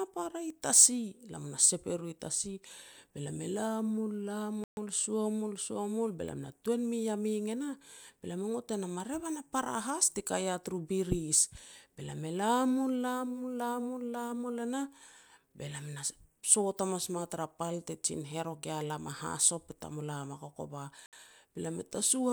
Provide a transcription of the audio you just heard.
a para i tasi, lam na sep eru i tasi, be lam e la mul la mul, sua mul, sua mul, sua mul, be lam na tuan mui Yameng e nah, be lam e ngot e nam a revan a para has ti ka ia taru biris. Be lam e la mul, la mul, la mul, la mul e nah, be lam na sot hamas moa tara pal ti jin herok ia lam a hasop i tamulam a kokoba. Be lam e tasu a